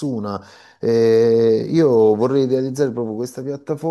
nessuna. Eh, io vorrei realizzare proprio questa piattaforma